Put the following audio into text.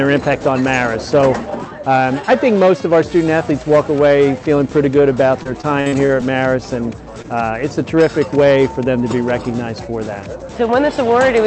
their impact on Marist. So um, I think most of our student athletes walk away feeling pretty good about their time here at Marist, and uh, it's a terrific way for them to be recognized for that. To win this award, it